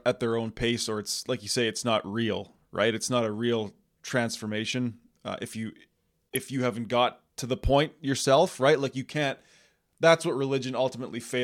at their own pace, or it's like you say, it's not real, right? It's not a real transformation uh, if you if you haven't got to the point yourself, right? Like you can't. That's what religion ultimately fails